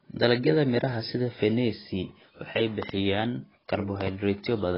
Dalagyada miraha sida fenesi waxay bixiyaan karbohaydraytyo badan.